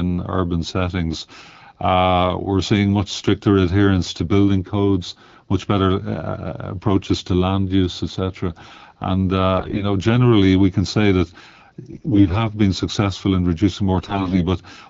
in urban settings. Uh, we're seeing much stricter adherence to building codes, much better uh, approaches to land use, etc. And uh, you know, generally, we can say that we have been successful in reducing mortality, but